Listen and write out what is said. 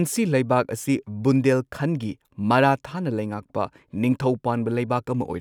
ꯓꯥꯟꯁꯤ ꯂꯩꯕꯥꯛ ꯑꯁꯤ ꯕꯨꯟꯗꯦꯜꯈꯟꯗꯒꯤ ꯃꯥꯔꯥꯊꯥꯅ ꯂꯩꯉꯥꯛꯄ ꯅꯤꯡꯊꯧ ꯄꯥꯟꯕ ꯂꯩꯕꯥꯛ ꯑꯃ